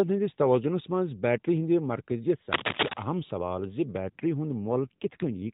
ہندِس تووضنس منز بیٹری ہندِ مركزِیت سببہٕ چھ اہم سوال زِ بیٹری ہٗند مۄل کتھ کٔنۍ ییہ